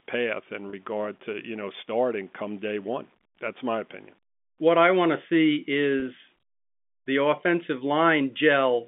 path in regard to, you know, starting come day one. That's my opinion. What I want to see is the offensive line gel